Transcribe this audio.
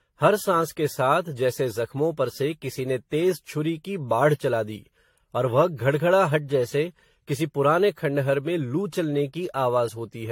हर सांस के साथ, जैसे ज़ख्मो पर से किसी ने तेज़ छुरी की बाढ चला दी, और वह घड घडा हट जैसे, किसी पुराने खंडहर में लू चलने की आवाज़ होती